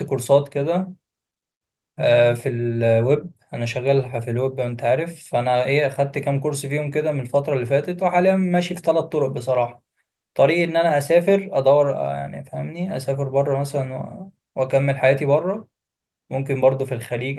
كورسات كده آه، في الويب انا شغال في الويب انت عارف فانا ايه خدت كام كورس فيهم كده من الفترة اللي فاتت وحاليا ماشي في ثلاث طرق بصراحة طريقي ان انا اسافر ادور آه، يعني فاهمني اسافر بره مثلا و- واكمل حياتي بره ممكن برضه في الخليج